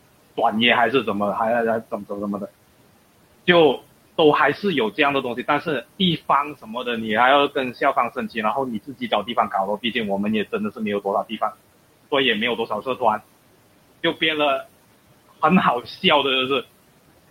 专业还是怎么，还还怎么怎么怎么的，就都还是有这样的东西。但是地方什么的，你还要跟校方申请，然后你自己找地方搞咯。毕竟我们也真的是没有多少地方，所以也没有多少社团，就变了。很好笑的就是